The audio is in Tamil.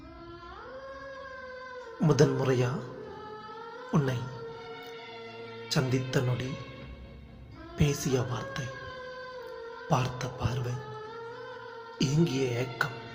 முதன் முறையா உன்னை சந்தித்த நொடி பேசிய வார்த்தை பார்த்த பார்வை ஏங்கிய ஏக்கம்